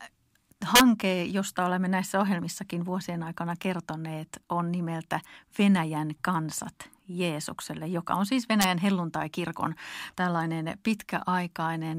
Hanke, josta olemme näissä ohjelmissakin vuosien aikana kertoneet, on nimeltä Venäjän kansat Jeesukselle, joka on siis Venäjän helluntai-kirkon tällainen pitkäaikainen